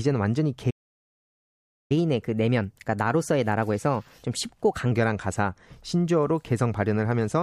이제는 완전히 개인의 그 내면, 그러니까 나로서의 나라고 해서 좀 쉽고 간결한 가사, 신조어로 개성 발현을 하면서